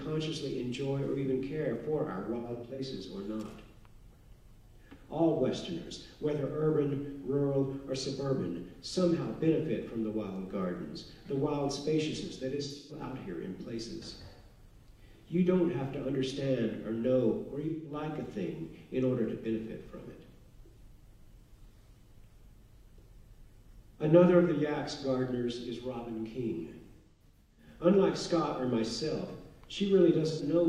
consciously enjoy or even care for our wild places or not. All Westerners, whether urban, rural, or suburban, somehow benefit from the wild gardens, the wild spaciousness that is still out here in places. You don't have to understand or know or like a thing in order to benefit from it. Another of the Yaak's gardeners is Robin King. Unlike Scott or myself, she really doesn't know